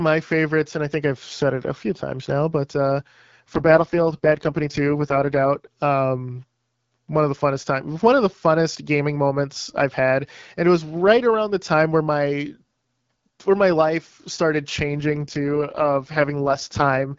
my favorites, and I think I've said it a few times now, but uh, for Battlefield, Bad Company Two, without a doubt. Um, one of the funnest time one of the funnest gaming moments I've had. And it was right around the time where my where my life started changing to of having less time,